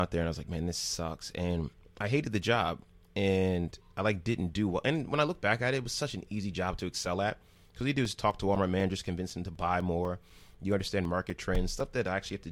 out there and I was like, man, this sucks, and I hated the job, and I like didn't do well. And when I look back at it, it was such an easy job to excel at because you do is talk to Walmart managers, convince them to buy more. You understand market trends, stuff that I actually have to